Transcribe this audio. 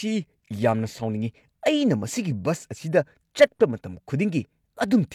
ꯌꯥꯝꯅ ꯁꯥꯎꯅꯤꯡꯉꯤ! ꯑꯩꯅ ꯃꯁꯤꯒꯤ ꯕꯁ ꯑꯁꯤꯗ ꯆꯠꯄ ꯃꯇꯝ ꯈꯨꯗꯤꯡꯒꯤ ꯑꯗꯨꯝ